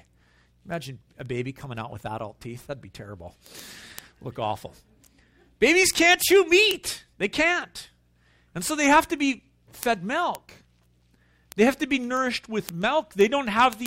imagine a baby coming out with adult teeth. That'd be terrible. Look awful. Babies can't chew meat. They can't. And so they have to be fed milk. They have to be nourished with milk. They don't have